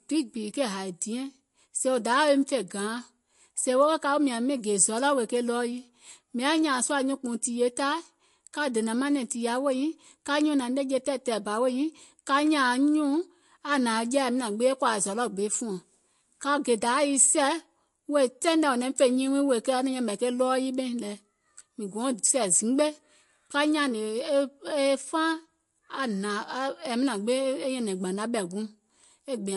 bibi ke hȧì diɛŋ, sèè dayȧ woum fè gȧȧaŋ, sèè woì ka woò mìȧŋ miŋ gè zɔlɔ̀ wèè ke ɗɔɔ yii, mìŋ yaȧ nyȧȧŋ sùȧ nyùùnkpùùŋ tìyèe taai ka dènȧŋ manɛ̀ŋ tìa weè nyiŋ, ka nyùnȧŋ nɛ̀ŋje tɛ̀ɛ̀tɛ̀ɛ̀ bȧ weè nyiŋ, ka nyȧȧŋ anyùùŋ aŋ hnȧŋ aŋ jɛi yàwi nȧȧŋ gbiŋ eiŋ kòȧ zɔlɔ̀ ge fùùŋ, ka gè e sɛ̀ wèè taìŋ nɛ naim fè nyiiŋ wiiŋ wèè ka yɛ̀mɛ̀ ke ɗɔɔ yii ɓɛìŋ lɛ, mìŋ gòuŋ sɛ̀ zimgbe ka nyȧȧnè e faaŋ aŋ hnȧŋ yȧwi nȧȧŋ gbiŋ e nyɛ̀nɛ̀ŋ gbana ɓɛ̀ guùŋ,